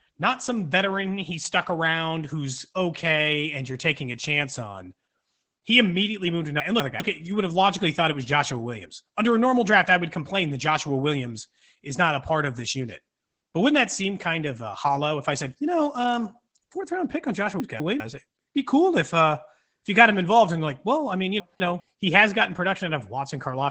not some veteran he stuck around who's okay and you're taking a chance on he immediately moved another guy. And look, you would have logically thought it was Joshua Williams. Under a normal draft, I would complain that Joshua Williams is not a part of this unit. But wouldn't that seem kind of uh, hollow if I said, you know, um, fourth round pick on Joshua Williams, guys? It'd be cool if uh, if you got him involved and like, well, I mean, you know, he has gotten production out of Watson, Karlaftis,